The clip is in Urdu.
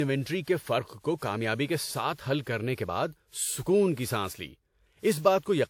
انوینٹری کے فرق کو کامیابی کے ساتھ حل کرنے کے بعد سکون کی سانس لی، اس بات کو